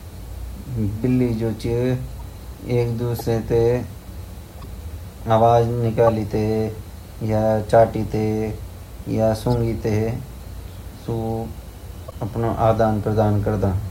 जु बिल्ली छिन उ भी कुत्ते तरहे ही कण प्यार उ भी आपस मा रगड़ रगड़ के योक दूसरा पर चिपक के उ अपो दूसरा ते बतोदा की मतलब गुस्सा प्यार दिखोंदा अर म्यऊ-म्याऊ करके भी उ योक दूसरा ते अप्रु प्यार शो करदा।